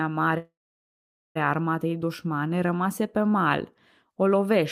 mare a armatei dușmane rămase pe mal, o lovește,